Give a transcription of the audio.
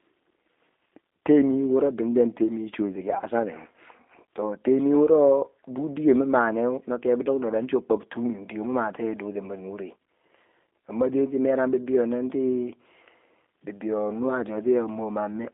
temi wuro bim tentemi shi shoti ki hassane to temi wuro duk dike mi mani kebo dang dang nye an kwob tu mi dikemin ma tiyeu dotenbo nure a masayi chi merang bibei yo nenti bibei yo nenti bibeyo nuwa cho tiyeu mwo ma